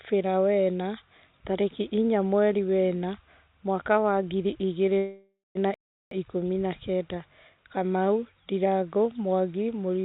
mũbĩra wena tarĩkĩ inya mwerĩ wena mwaka wa ngĩrĩ ĩgĩrĩ na ĩkumi na Kenda: Kamau, ndirangũ, Mwangi,